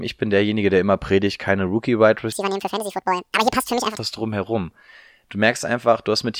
Ich bin derjenige, der immer predigt, keine Rookie-Wide Receiver nehmen für Fantasy Football. Aber hier passt für mich einfach das Drumherum. Du merkst einfach, du hast mit